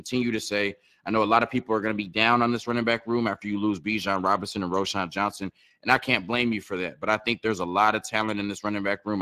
continue to say, I know a lot of people are going to be down on this running back room after you lose Bijan Robinson and Roschon Johnson, and I can't blame you for that. But I think there's a lot of talent in this running back room.